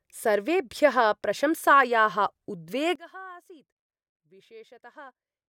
सर्वेभ्यः प्रशंसायाः उद्वेगः आसीत्, विशेषतः